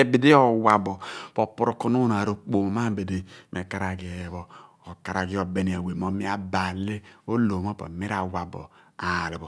owa bo puruku nuun ekpom mo abidime karaghi eepho okaraghi oḇeni awe mo mi akar ni abal li olhom pho po mi rawa bo aal pho